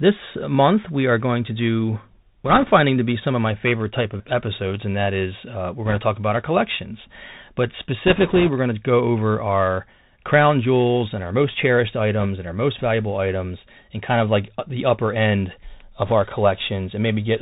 this month, we are going to do what I'm finding to be some of my favorite type of episodes, and that is uh, we're going to talk about our collections. But specifically, we're going to go over our crown jewels and our most cherished items and our most valuable items, and kind of like the upper end of our collections, and maybe get